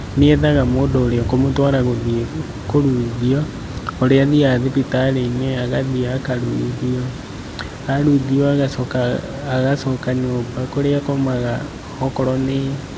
nĩ ethaga mũndũ ũrĩa akũmũtwara gũthiĩ kũruithio ũrĩa athiaga thibitarĩ-inĩ, agathiĩ akaruithio, a rũithio agacoka agacoka nyũmba kũrĩa akomaga akorwo